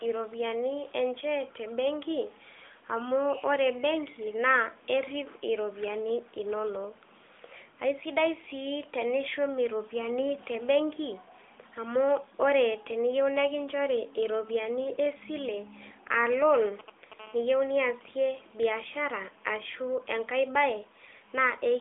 iropiani enje te mbenki amu ore embenki erip iropiani inonok. Aisidai sii tenishum ropiani te mbenki amu ore teniyeu nenkinjori ropiani esile a loan, niyeu niasie biashara ashu enkae baye naa